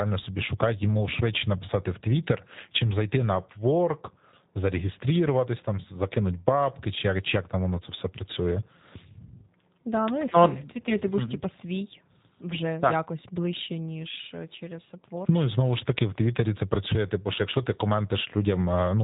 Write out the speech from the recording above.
реально собі шукають, йому швидше написати в Твіттер, чим зайти на Upwork, зареєструватись, там, закинуть бабки, чи як, чи як там воно це все працює. Да, ну і в, в Твіттері ти будеш, типа, свій. Вже так. якось ближче, ніж е, через Upwork. Ну і знову ж таки, в Твіттері це працює. Типу, що якщо ти коментиш людям, е, ну